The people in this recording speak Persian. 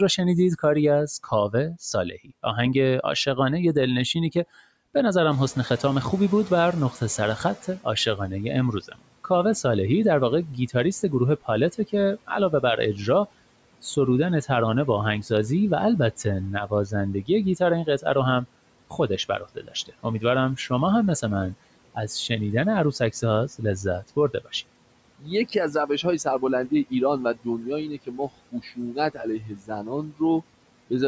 رو شنیدید کاری از کاوه صالحی آهنگ عاشقانه یه دلنشینی که به نظرم حسن ختام خوبی بود بر نقطه سر خط عاشقانه امروزمون کاوه صالحی در واقع گیتاریست گروه پالته که علاوه بر اجرا سرودن ترانه با آهنگسازی و البته نوازندگی گیتار این قطعه رو هم خودش بر عهده داشته امیدوارم شما هم مثل من از شنیدن عروسک ساز لذت برده باشید یکی از روش های سربلندی ایران و دنیا اینه که ما خشونت علیه زنان رو